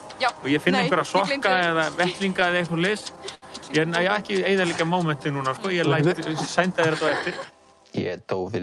Já. Og ég finn einhverja sokka eða vellinga eða eitthvað leys. Ég er ekki eðalega mómenti núna, sko. Ég sænda þér þetta eftir. Ég dó fyrir tíu